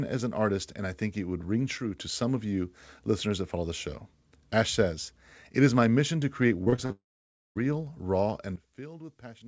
as an artist, and I think it would ring true to some of you listeners that follow the show. Ash says, It is my mission to create works of real, raw, and filled with passion and